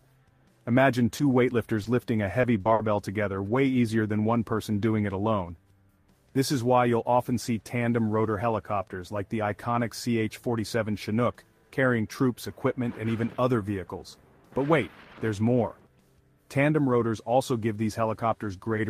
Imagine two weightlifters lifting a heavy barbell together way easier than one person doing it alone. This is why you'll often see tandem rotor helicopters like the iconic CH-47 Chinook, carrying troops, equipment, and even other vehicles. But wait, there's more. Tandem rotors also give these helicopters greater